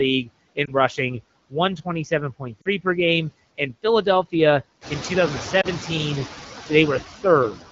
league in rushing, 127.3 per game. And Philadelphia in 2017 they were third